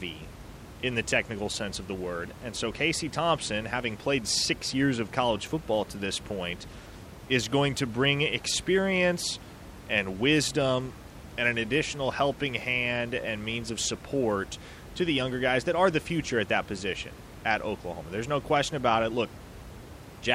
in the technical sense of the word. And so Casey Thompson, having played six years of college football to this point, is going to bring experience and wisdom and an additional helping hand and means of support to the younger guys that are the future at that position at Oklahoma. There's no question about it. Look,